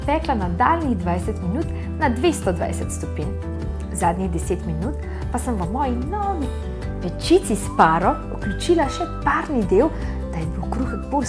pekla nadaljnjih 20 minut na 220 stopinj. Zadnjih 10 minut pa sem v moji novi pečici s paro vključila še parni del, da je bil kruhek bolj